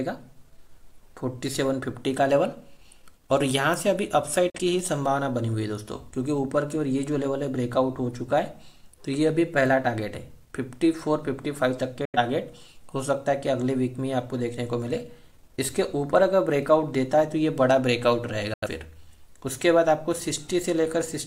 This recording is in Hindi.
फोर्टी सेवन फिफ्टी का लेवल और यहाँ से अभी अपसाइड की ही संभावना बनी हुई है दोस्तों क्योंकि ऊपर की ओर ये जो लेवल है ब्रेकआउट हो चुका है तो ये अभी पहला टारगेट है फिफ्टी फोर फिफ्टी फाइव तक के टारगेट हो सकता है कि अगले वीक में आपको देखने को मिले इसके ऊपर अगर ब्रेकआउट देता है तो ये बड़ा ब्रेकआउट रहेगा फिर उसके बाद आपको 60 से लेकर